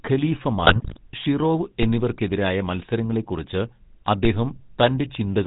Khalifman, Shirov എന്നിവർക്കെതിരായ മത്സരങ്ങളെക്കുറിച്ച് അദ്ദേഹം തന്റെ ചിന്തകൾ